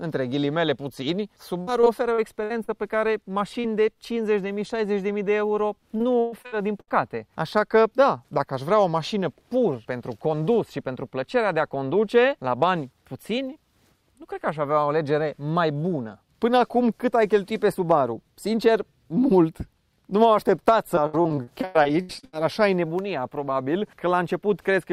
între ghilimele puțini, Subaru oferă o experiență pe care mașini de 50.000-60.000 de euro nu o oferă din păcate. Așa că, da, dacă aș vrea o mașină pur pentru condus și pentru plăcerea de a conduce, la bani puțini, nu cred că aș avea o alegere mai bună. Până acum cât ai cheltuit pe Subaru? Sincer, mult. Nu m-am așteptat să ajung chiar aici, dar așa e nebunia probabil, că la început crezi că